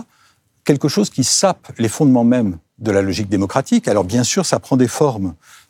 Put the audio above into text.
quelque chose qui sape les fondements mêmes de la logique démocratique. Alors bien sûr, ça prend des formes